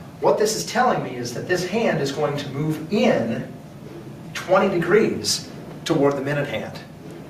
What this is telling me is that this hand is going to move in 20 degrees toward the minute hand.